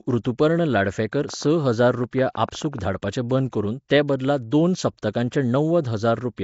ऋतुपर्ण लाडफॅकर स हजार रुपया आपसूक धाडपाचें बंद करून तेबदला दोन सप्तकांचे णव्वद हजार रुपया